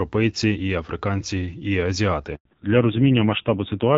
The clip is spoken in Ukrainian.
європейці, і африканці, і азіати. Для розуміння масштабу ситуації